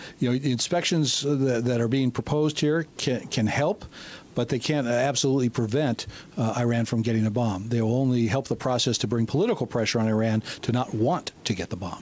you know the inspections that, that, are being proposed here can, can help but they can't absolutely prevent uh, Iran from getting a bomb. They will only help the process to bring political pressure on Iran to not want to get the bomb.